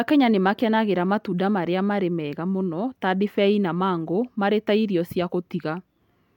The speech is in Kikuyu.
a Kenya nĩ makenagĩra matunda marĩa marĩ mega mũno ta ndibei na mango marĩ ta irio cia gũtiga.